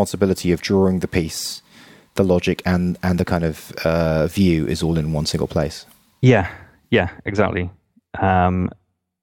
responsibility of drawing the piece, the logic, and and the kind of uh, view is all in one single place. Yeah, yeah, exactly. Because, um,